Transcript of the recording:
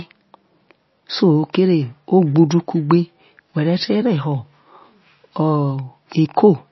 so ke re ogbudukugbe who re te reho o̱o̱ eko